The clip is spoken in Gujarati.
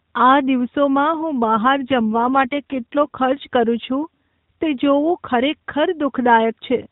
આ દિવસોમાં હું બહાર જમવા માટે કેટલો ખર્ચ કરું છું તે જોવું ખરેખર દુઃખદાયક છે.